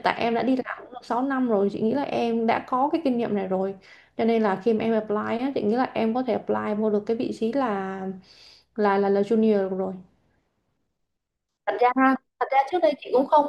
tại em đã đi làm cũng được 6 năm rồi chị nghĩ là em đã có cái kinh nghiệm này rồi cho nên là khi mà em apply á chị nghĩ là em có thể apply vô được cái vị trí là là là là junior được rồi thật ra thật ra trước đây chị cũng không